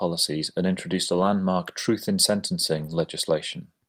policies and introduced a landmark truth-in-sentencing legislation.